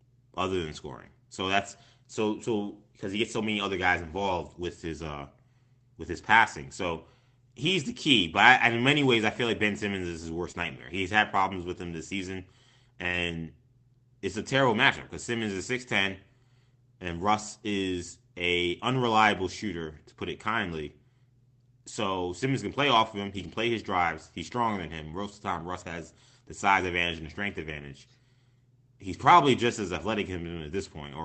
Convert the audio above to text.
Other than scoring, so that's so so because he gets so many other guys involved with his uh with his passing, so he's the key. But I, in many ways, I feel like Ben Simmons is his worst nightmare. He's had problems with him this season, and it's a terrible matchup because Simmons is six ten, and Russ is a unreliable shooter, to put it kindly. So Simmons can play off of him. He can play his drives. He's stronger than him. Most of the time, Russ has the size advantage and the strength advantage. He's probably just as athletic as him at this point,